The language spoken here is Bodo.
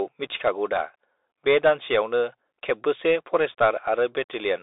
मिथिखागौदा बे दानसेआवनो खेबबोसे फरेस्तार आरो बेटेलियन